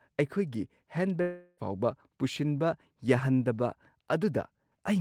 ꯑꯩꯈꯣꯏꯒꯤ ꯍꯦꯟ ꯐꯥꯎꯕ ꯄꯨꯁꯤꯟꯕ ꯌꯥꯍꯟꯗꯕ ꯑꯗꯨꯗ ꯑꯩ